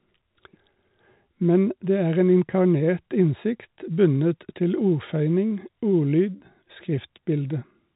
Men det er en inkarnert innsikt, bundet til ordføyning , ordlyd , skriftbilde.